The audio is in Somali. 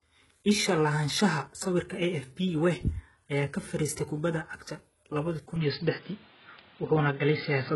Isha lahaanshaha sawirka AFP Weah ayaa ka fariistay kubada cagta 2003dii wuxuuna galay siyaasada.